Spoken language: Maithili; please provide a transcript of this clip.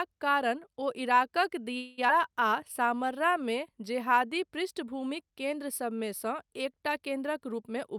कारण ओ इराकक दियाला आ सामर्रा मे जेहादी पृष्ठिभूमिक केन्द्रसभमे सँ एकटा केन्द्रक रूपमे